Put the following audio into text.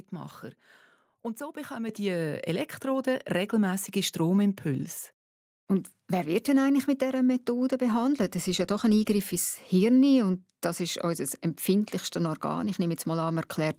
Herzschrittmacher. Und so bekommen die Elektroden regelmäßige Stromimpulse. Und wer wird denn eigentlich mit dieser Methode behandelt? Das ist ja doch ein Eingriff ins Hirn und das ist unser empfindlichstes Organ. Ich nehme jetzt mal an, man erklärt